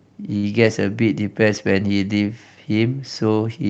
he gets a bit depressed when he leave him so he